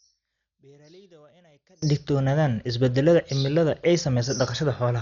Beeralayda waa in ay ka digtoonaadaan isbeddelka cimilada ee saameeya dhaqashada xoolaha.